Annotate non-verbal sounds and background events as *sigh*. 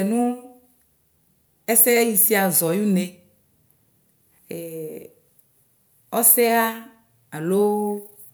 nʋ ɛsɛ sisi ayʋ ʋne *hesitation* ɔsɛɣa alo